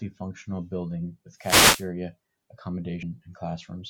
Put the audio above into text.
multi-functional building with cafeteria, accommodation and classrooms.